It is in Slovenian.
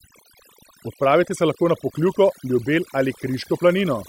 Odpravite se lahko na Pokljuko, Ljubelj ali Kriško planino.